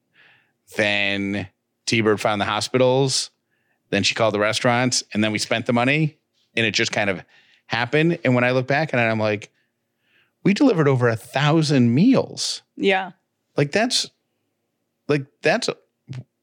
then T Bird found the hospitals, then she called the restaurants, and then we spent the money. And it just kind of happened. And when I look back and I'm like, we delivered over a thousand meals. Yeah. Like that's like that's